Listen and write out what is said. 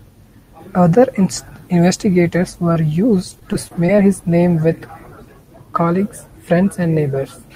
Other investigators were used to smear his name with colleagues, friends and neighbours.